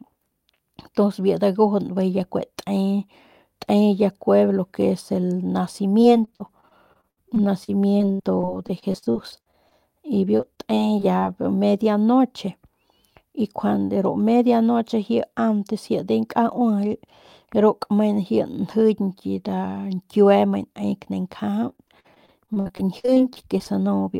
ntons biu dagujun bijiy kue te te ya kue lo que es el nacimiento, nacimiento de jesus y biu te ya media noche y njuande ru media noche ji antes ji de kaujily ru ji kame njiñky nda ñkiue kame ne kane njajaut ma kañjiky porque senu biu